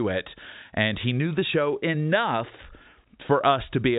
it, and he knew the show enough for us to be